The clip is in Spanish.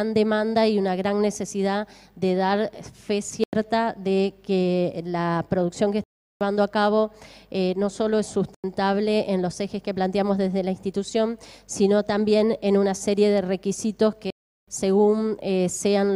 demanda y una gran necesidad de dar fe cierta de que la producción que llevando a cabo eh, no solo es sustentable en los ejes que planteamos desde la institución, sino también en una serie de requisitos que según eh, sean